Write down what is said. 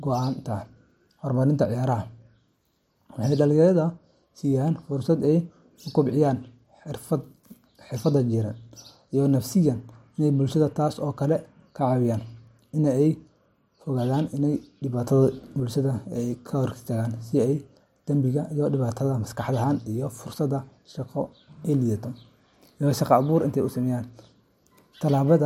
go'an tahay horumarinta ciyaaraha, waxay dhalinyarada siinayaan fursad ay ku kobciyaan xirfadaha jireed, nafsiyadeed, iyo bulsho, taas oo ka caawineysa inay ka fogaadaan dhibaatooyinka bulsheed ee badan sida dambiyada, dhibaatada maskaxda, iyo fursadaha shaqo ee liita.